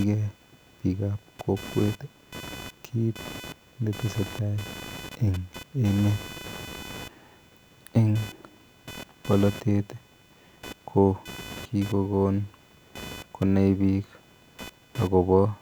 bikab kokwet kit netesetai en emeet. En olitetet kikokon konai bik akobo